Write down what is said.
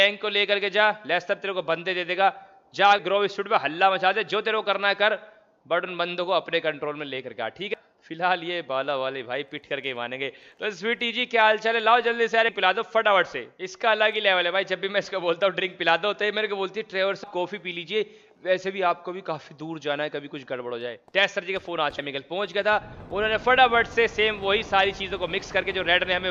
gang को लेकर के जा लेस्तर तेरे को बंदे दे देगा जा ग्रोव स्टूड पे हल्ला मचा दे जो तेरे को करना है कर बट उन बंदों को अपने कंट्रोल में लेकर के आ ठीक फिलहाल ये बाला वाले भाई पिट करके मानेंगे तो स्वीटी जी क्या हाल चाल है लाओ जल्दी से यार ड्रिंक पिला दो फटाफट से इसका अलग ही लेवल है भाई जब भी मैं इसको बोलता हूँ ड्रिंक पिला दो तो मेरे को बोलती है ट्रेवर आप कॉफी पी लीजिए वैसे भी आपको भी काफी दूर जाना है कभी कुछ गड़बड़ हो जाए टेस्ट सर जी का फोन आ केमिकल पहुंच गया था उन्होंने फटाफट से सेम वही सारी चीजों को मिक्स करके जो रेड ने हमें